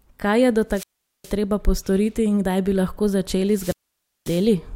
Kaj je do treba postoriti in kdaj bi lahko začeli deli?